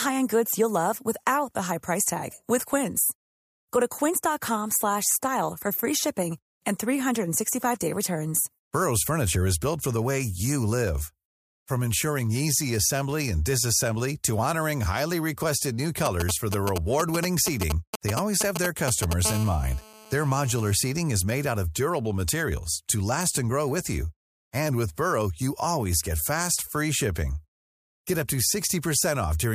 high-end goods you'll love without the high price tag with Quince. Go to quince.com slash style for free shipping and 365-day returns. Burrow's furniture is built for the way you live. From ensuring easy assembly and disassembly to honoring highly requested new colors for their award-winning seating, they always have their customers in mind. Their modular seating is made out of durable materials to last and grow with you. And with Burrow, you always get fast, free shipping. Get up to 60% off during